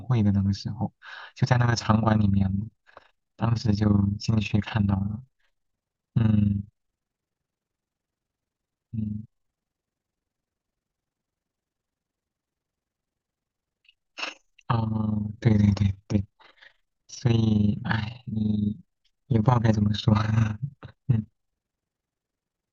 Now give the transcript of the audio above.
会的那个时候，就在那个场馆里面，当时就进去看到了。嗯嗯。哦，对对对对，所以，哎，你也不知道该怎么说，嗯，